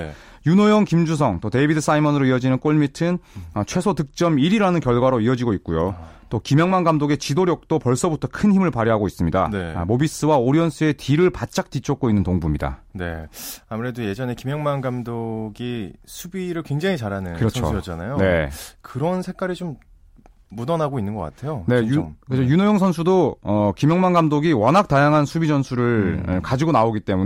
네. 윤호영, 김주성, 또 데이비드 사이먼으로 이어지는 골밑은 아, 최소 득점 1위라는 결과로 이어지고 있고요. 또 김영만 감독의 지도력도 벌써부터 큰 힘을 발휘하고 있습니다. 네. 아, 모비스와 오리온스의 뒤를 바짝 뒤쫓고 있는 동부입니다. 네, 아무래도 예전에 김영만 감독이 수비를 굉장히 잘하는 그렇죠. 선수였잖아요. 네. 그런 색깔이 좀 묻어나고 있는 것 같아요. 네, 유, 그래서 네. 윤호영 선수도 어, 김영만 감독이 워낙 다양한 수비 전술을 음. 예, 가지고 나오기 때문에